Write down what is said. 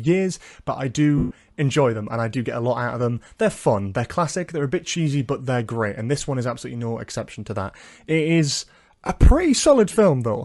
years, but I do enjoy them and I do get a lot out of them. They're fun, they're classic, they're a bit cheesy, but they're great. And this one is absolutely no exception to that. It is a pretty solid film, though.